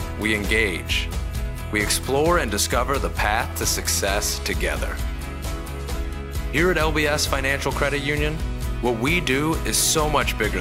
we engage, we explore and discover the path to success together. Here at LBS Financial Credit Union, what we do is so much bigger